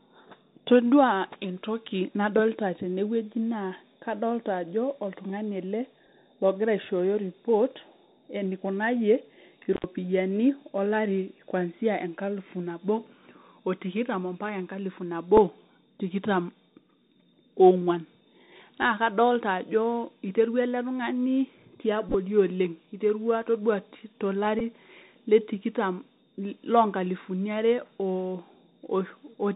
Todua entoki nadolta tenewueji naa , kadolta ajo oltungani ele logira aishoyo report enikunayie iropiyiani kwanzia olari lenkalifu nabo otikitin ompaka enkalifu nabo otikitam ongwan , naa kadolta ajo iterua eletungani tiabori oleng , iterua todua tolari letikitam lonkalifuni are